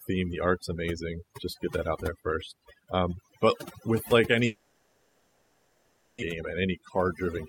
theme. The art's amazing. Just to get that out there first. Um, but with like any game and any card-driven